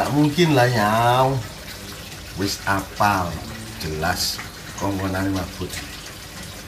mungkin lah nyau. Wis apal jelas komponen mabut.